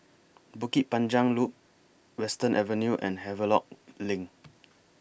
Bukit Panjang Loop Western Avenue and Havelock LINK